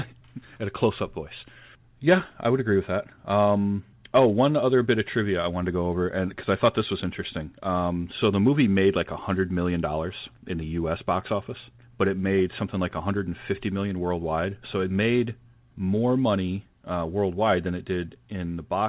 at a close-up voice. Yeah, I would agree with that. Um, oh, one other bit of trivia I wanted to go over, and because I thought this was interesting. Um, so the movie made like hundred million dollars in the U.S. box office, but it made something like 150 million worldwide. So it made more money uh, worldwide than it did in the box